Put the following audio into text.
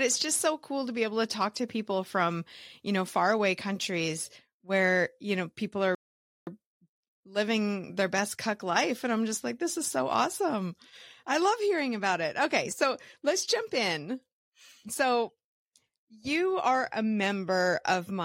it's just so cool to be able to talk to people from, you know, faraway countries where, you know, people are living their best cuck life. And I'm just like, this is so awesome. I love hearing about it. Okay. So let's jump in. So you are a member of